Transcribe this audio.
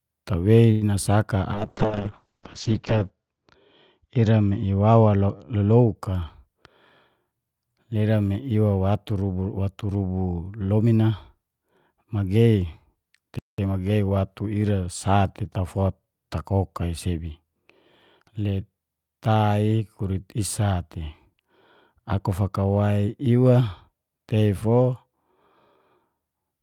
Tawei nasaka ata, tasikat ira me iwawa lolouk a ira me iwa watu, watu rubu lomin a magei te magei watu ira sa te tafot takoka i sebi. Le tai kurik i sate, aku fakawai iwa tei fo